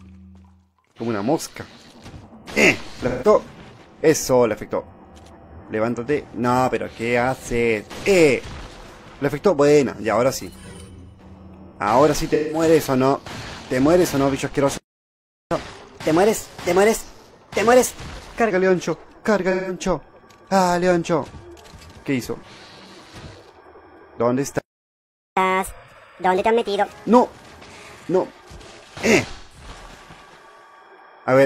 Como una mosca. ¡Eh! ¿Le afectó? Eso, le afectó. Levántate. No, pero ¿qué haces? ¡Eh! ¿Le afectó? Buena. Y ahora sí. Ahora sí te mueres o no. ¿Te mueres o no, bicho asqueroso? Te mueres, te mueres, te mueres. Carga, Leoncho, carga, Leoncho. Ah, Leoncho. ¿Qué hizo? ¿Dónde estás? ¿Dónde te han metido? ¡No! ¡No! ¡Eh! A ver,